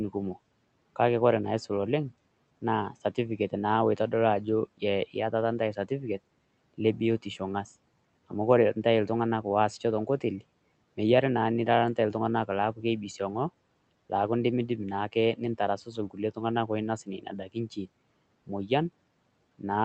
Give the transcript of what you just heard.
kumok kake ore enaisul oleng naa eitodolu ajo iyatata intasi satifiket lebiotisho amu kore intae iltung'anak looaasisho tenkoteli meyiare naa niatata intae iltung'anak oinosisho aaku indimidim naake nintarasusu kulie tung'anak loonya nena daiki inchi moyian